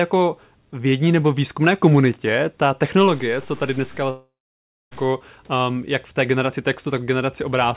jako vědní nebo výzkumné komunitě ta technologie, co tady dneska vlastně jako um, jak v té generaci textu, tak v generaci